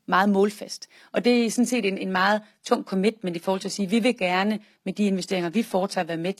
meget målfast. Og det er sådan set en, en meget tung commitment i forhold til at sige, at vi vil gerne med de investeringer, vi foretager, være med